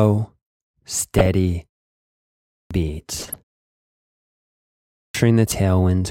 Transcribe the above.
steady beats, capturing the tailwinds